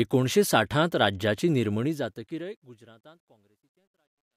एकुणशे साठांत राज्याची निर्मणी जातकीरय गुजरातांत काँग्रेसीचेंच राज्य